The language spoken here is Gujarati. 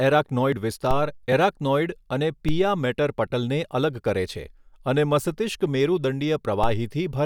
અર્ધએરાકનોઇડ વિસ્તાર એરાકનોઇડ અને પિયા મેટર પટલને અલગ કરે છે અને મસતિષ્ક મેરુદંડિય પ્રવાહીથી